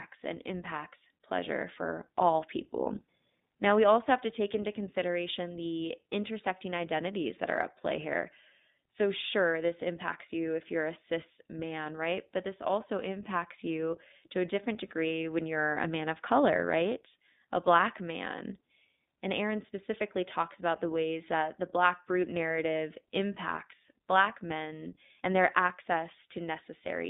and impacts pleasure for all people. Now, we also have to take into consideration the intersecting identities that are at play here. So, sure, this impacts you if you're a cis man, right? But this also impacts you to a different degree when you're a man of color, right? A black man. And Aaron specifically talks about the ways that the Black Brute narrative impacts Black men and their access to necessary